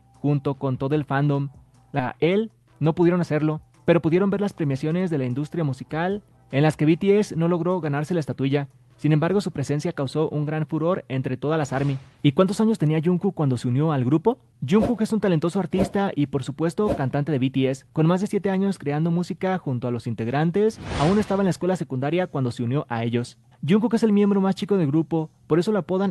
junto con todo el fandom. para él no pudieron hacerlo, pero pudieron ver las premiaciones de la industria musical en las que BTS no logró ganarse la estatuilla, sin embargo, su presencia causó un gran furor entre todas las ARMY. ¿Y cuántos años tenía Jungkook cuando se unió al grupo? Jungkook es un talentoso artista y por supuesto cantante de BTS, con más de 7 años creando música junto a los integrantes, aún estaba en la escuela secundaria cuando se unió a ellos. Jungkook es el miembro más chico del grupo, por eso lo apodan